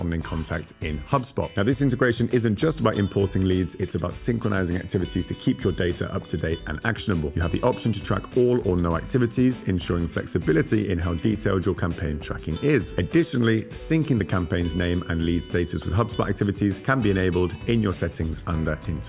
contact in HubSpot. Now, this integration isn't just about importing leads, it's about synchronizing activities to keep your data up to date and actionable. You have the option to track all or no activities, ensuring flexibility in how detailed detailed your campaign tracking is. Additionally, syncing the campaign's name and lead status with HubSpot activities can be enabled in your settings under